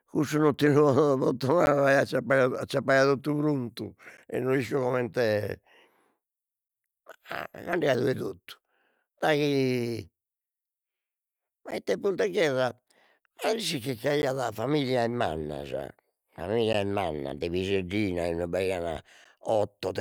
cussu non ti lu po- potto narrer acciappaia acciappaia totu prontu, e no isco comente mandigadu 'e tottu ma in tempus de gherra, a l'ischis chi c'aiat familias mannas familias mannas de piseddina, inue b'aiat otto